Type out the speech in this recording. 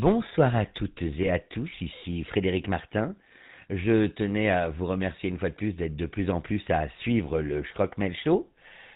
Bonsoir à toutes et à tous, ici Frédéric Martin. Je tenais à vous remercier une fois de plus d'être de plus en plus à suivre le Schrockmel Show.